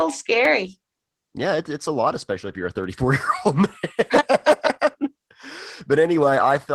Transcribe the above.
scary. Yeah, it's a lot, especially if you're a 34 year old man. but anyway, I fell